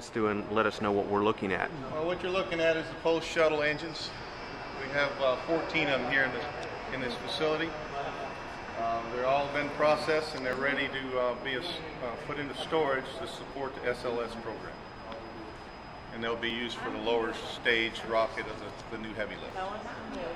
us through and let us know what we're looking at? Well, what you're looking at is the post shuttle engines. We have uh, 14 of them here in this, in this facility. Um, they're all been processed and they're ready to uh, be a, uh, put into storage to support the SLS program and they'll be used for the lower stage rocket of the, the new heavy lift.